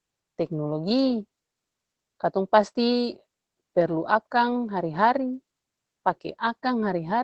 teknologi, katong pasti perlu akang hari-hari, pake akang hari-hari